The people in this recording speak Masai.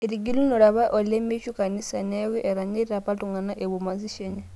Etigilunore apa olemeishiu kanisa, neeku etanyaita apa ltung'ana epue mazishi enye